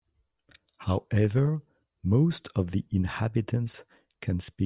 However, most of the inhabitants can speak